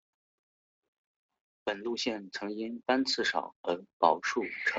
本路线曾因班次少而饱受乘